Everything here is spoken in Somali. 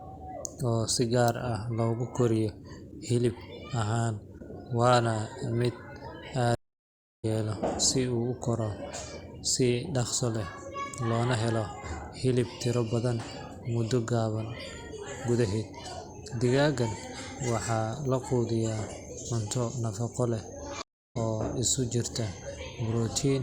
oo si gaar ah loogu koriyo hilib ahaan, waana mid aad daryeelo si uu u koro si dhaqso leh loona helo hilib tiro badan muddo gaaban gudaheed. Digaaggan waxaa la quudiyaa cunto nafaqo leh oo isugu jirta borotiin,